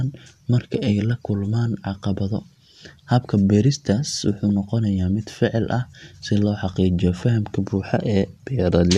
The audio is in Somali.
marka ay la kulmaan caqabado. Habka baristaas wuxuu noqonayaa mid ficil ah si loo xaqiijiyo fahamka buuxa ee